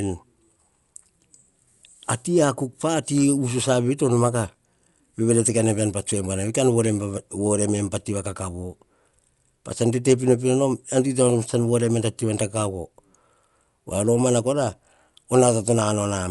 veni, a ti akuk pa a ti usus avi to ma ka vevete kae peam tsue buanavi, kan vore me, em pa ti kakavo. Patsan tete pinopino nom, eyian tsan kita vore me nom ta ti va kakavo. Pa romana kora, o nata to na nau na